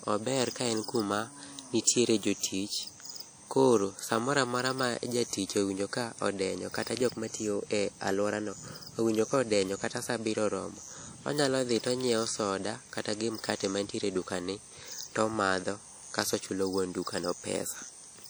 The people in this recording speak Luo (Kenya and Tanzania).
ober ka en kuma nitiere jotich. Koro samoro amora ma jatich owinjo ka odenyo, kata jok matiyo e aluorano owinjo ka odenyo, kata sa abiriyo oromo, onyalo dhi tonyiewo soda kata gi mkate mantiere e dukani tomadho kaso ochulo wuon dukano pesa.